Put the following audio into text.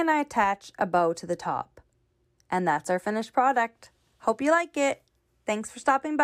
I attach a bow to the top. And that's our finished product. Hope you like it. Thanks for stopping